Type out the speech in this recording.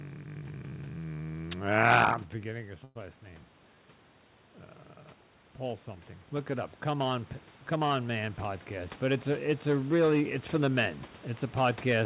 Mm, ah, I'm forgetting his last name. Uh, Paul something. Look it up. Come on, come on man podcast, but it's a it's a really it's for the men. It's a podcast